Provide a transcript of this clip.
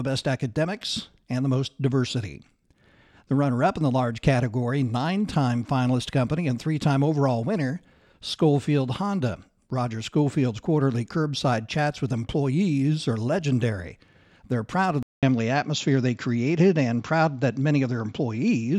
best academics and the most diversity. The runner up in the large category, nine time finalist company and three time overall winner, Schofield Honda. Roger Schofield's quarterly curbside chats with employees are legendary. They're proud of the family atmosphere they created and proud that many of their employees